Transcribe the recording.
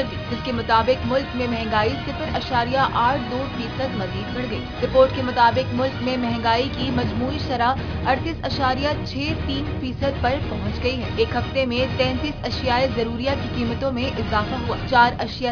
दी जिसके मुताबिक मुल्क में महंगाई सिफर अशारिया आठ दो फीसद मजीद बढ़ गयी रिपोर्ट के मुताबिक मुल्क में महंगाई की मजमू शरह अड़तीस अशारिया छह तीन फीसद आरोप पहुँच गयी है एक हफ्ते में तैंतीस अशियाए जरूरिया की कीमतों में इजाफा हुआ चार अशिया